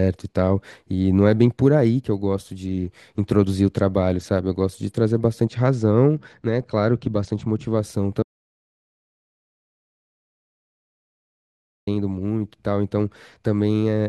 e tal. E não é bem por aí que eu gosto de introduzir o trabalho, sabe? Eu gosto de trazer bastante razão, né? Claro que bastante motivação também, prometendo muito e tal. Então, também é,